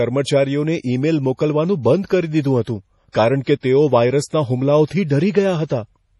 કર્મચારીઓને ઈમેલ મોકલવાનું બંધ કરી દીધું હતું, કારણ કે તેઓ વાયરસના હુમલાઓથી ડરી ગયા હતા.